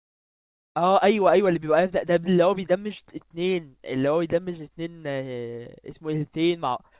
اه ايوه ايوه اللي بيبقى واقف ده ده اللي هو بيدمج اتنين اللي هو بيدمج اتنين آه، اسمه ايه الاتنين مع